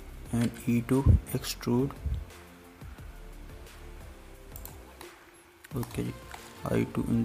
and E2 extrude okay I2